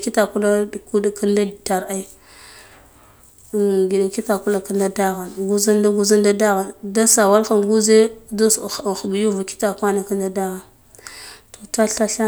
kitakur dig ude kinda itar in giɗa kinde kitakul kinda darghan gwuz zai de gwuza daghen da sawalkha gwuze da khub khub yuwe kits kwan t tath